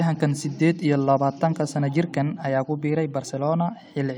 sideed iyo labatanka sano jirkaan ayaa ku biiray Barcelona xilli